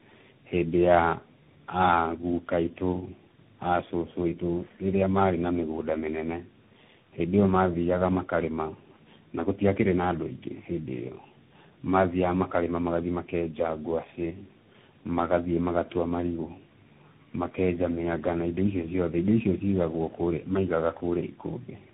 hĩndĩ ya agũka aitũ, aa cũcũ aitũ rĩrĩra marĩ na mĩgũnda mĩnene, hĩndĩ ĩyo mathiaga makarĩma na gũtiakĩrĩ na andũ aingĩ hĩndĩ ĩyo. Mathiaga makarĩma, magathi makenja ngwacĩ, magathiĩ magatũa marigũ, makenja mĩanga na indo icio ciothe. Indo icio ciiagagũo kĩrĩa maigaga kũrĩa ikũmbĩ.